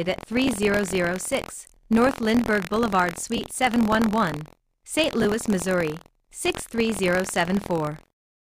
at 3006 North Lindbergh Boulevard, Suite 711, St. Louis, Missouri, 63074.